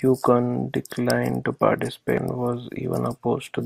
Ukon declined to participate and was even opposed to